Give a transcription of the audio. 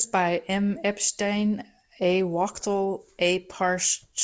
by M. Epshtein, A. Wachtel, A. Parshchikov.